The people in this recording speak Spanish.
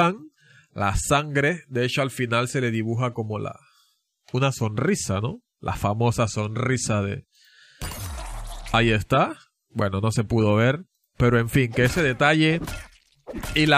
la sangre, de hecho, al final se le dibuja como la una sonrisa, ¿no? La famosa sonrisa de... Ahí está. Bueno, no se pudo ver. Pero en fin, que ese detalle y la